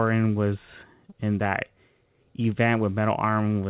Corin was in that event with Metal Arm